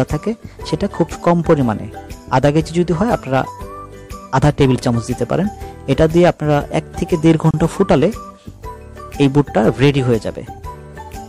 থাকে সেটা খুব কম পরিমাণে আধা কেজি যদি হয় আপনারা আধা টেবিল চামচ দিতে পারেন এটা দিয়ে আপনারা এক থেকে দেড় ঘন্টা ফুটালে এই বুটটা রেডি হয়ে যাবে